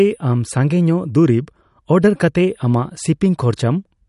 ᱟᱢ ᱥᱟᱸᱜᱮ ᱧᱚᱜ ᱫᱩᱨᱤᱵ ᱚᱨᱰᱟᱨ ᱠᱟᱛᱮ ᱟᱢᱟᱜ ᱥᱤᱯᱤᱝ ᱠᱷᱚᱨᱪᱟᱢ